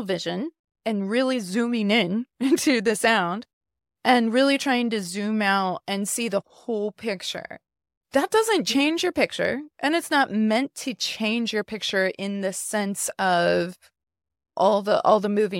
vision and really zooming in into the sound and really trying to zoom out and see the whole picture. That doesn't mm-hmm. change your picture. And it's not meant to change your picture in the sense of all the all the moving